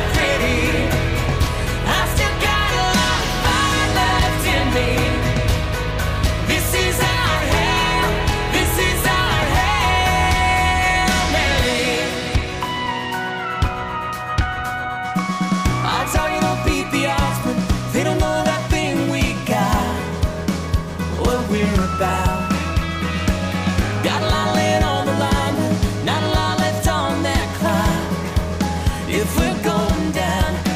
we're about. Got a lot laying on the line, not a lot left on that climb. If we're going down,